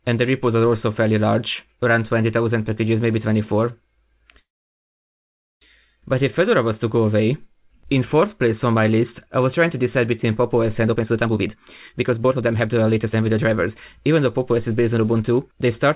and the repos are also fairly large, around 20,000 packages, maybe 24. But if Fedora was to go away, in fourth place on my list, I was trying to decide between PopOS and OpenSUSE the Tumbleweed, because both of them have the latest NVIDIA drivers. Even though PopOS is based on Ubuntu, they started